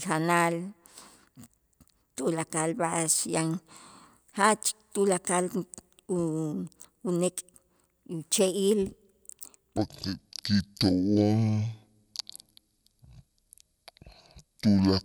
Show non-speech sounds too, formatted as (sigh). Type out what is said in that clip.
kijanal tulakal b'a'ax yan jach tulakal u- unek' che'il (unintelligible) kito'on tulakal